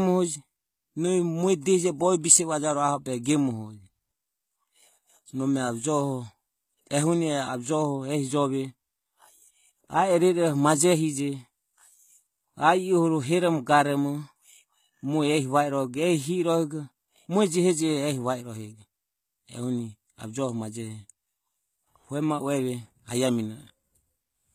gemu nohi mue aho behe gemuje nome ave joho na ehi jove ie eroeroho majeheje ie ae huro heromo garomo mue ehi va i rohego mue jehojeho ehi va i rohego ehuni ave joho majehe hue mae ueve iae mino e.